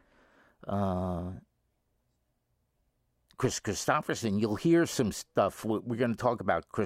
uh, Kris Kristofferson. You'll hear some stuff. We're going to talk about